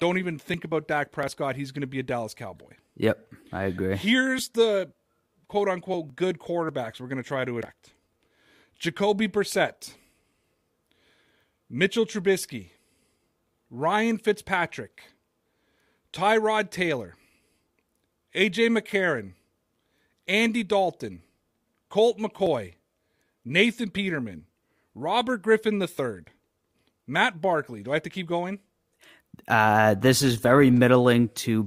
Don't even think about Dak Prescott. He's going to be a Dallas Cowboy. Yep, I agree. Here's the quote unquote good quarterbacks we're going to try to attract Jacoby Brissett, Mitchell Trubisky, Ryan Fitzpatrick, Tyrod Taylor, AJ McCarron, Andy Dalton, Colt McCoy, Nathan Peterman, Robert Griffin III, Matt Barkley. Do I have to keep going? Uh, this is very middling to